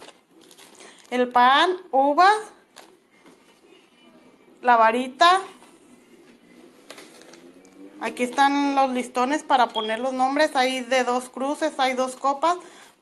el pan, uvas, la varita, Aquí están los listones para poner los nombres. Hay de dos cruces, hay dos copas